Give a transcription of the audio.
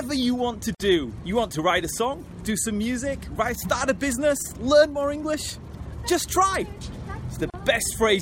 you want to do. You want to write a song, do some music, write, start a business, learn more English? Just try. It's the best phrase